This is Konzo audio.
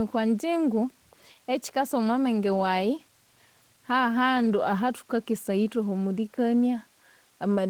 okwanjingu ekyiksa omwamenge wayi, hahandu ahathukakesaya ithwahumulikania